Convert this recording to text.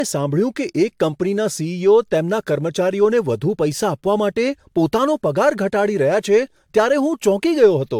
મેં સાંભળ્યું કે એક કંપનીના સી.ઇ.ઓ. તેમના કર્મચારીઓને વધુ પૈસા આપવા માટે પોતાનો પગાર ઘટાડી રહ્યા છે, ત્યારે હું ચોંકી ગયો હતો.